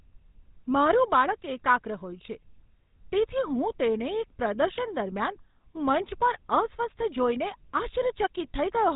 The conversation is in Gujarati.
મારું બાળક એકાગ્ર હોય છે, તેથી હું તેને એક પ્રદર્શન દરમિયાન મંચ પર અસ્વસ્થ જોઈને આશ્ચર્યચકિત થઈ ગયો